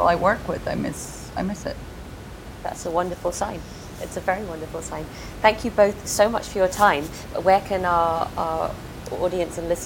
I work with. I miss I miss it. That's a wonderful sign. It's a very wonderful sign. Thank you both so much for your time. Where can our, our audience and